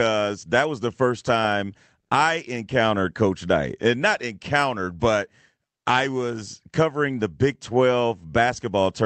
because that was the first time I encountered Coach Knight, and not encountered, but I was covering the Big Twelve basketball